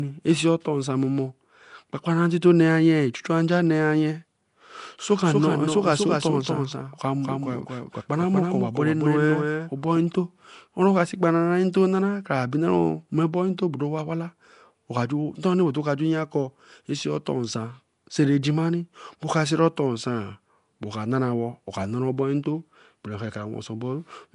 ten nsan тето ка кparantito neya a chuchu aja ne ayen. on ra oka see kparan ntitu Kra binary obo ntito wa wala, oya ki yan ko ngan osin oton Sare jima. oka tha seera etor nsan, oka narawo obo nto, raka wesen- boru